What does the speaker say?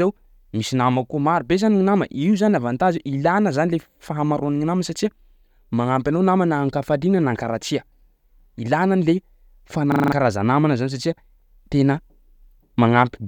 zao misy nama koa marobe zany gny nama; io zany avantage ilana zany le f- fahamaroan'ny nama satsia magnampy anao nama na an-kafalia na an-karatsia, ilànan'le fanana karaza-namana zany satsia tena magnampy